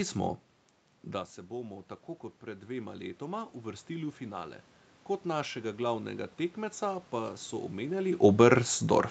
smo, da se bomo tako kot pred dvema letoma uvrstili v finale, kot našega glavnega tekmeca pa so omenjali Oberstdorf.